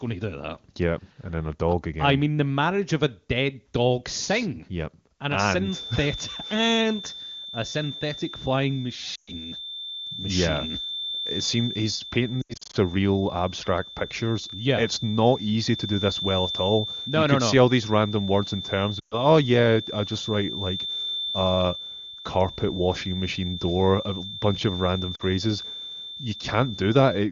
going to do that. Yep, and then a dog again. I mean, the marriage of a dead dog sing. Yep, and a and. synthetic and a synthetic flying machine. Machine. Yeah. It seems he's painting these surreal, abstract pictures. Yeah, it's not easy to do this well at all. No, you no, could no. See all these random words and terms and like, "Oh yeah, I just write like uh, carpet washing machine door," a bunch of random phrases. You can't do that. It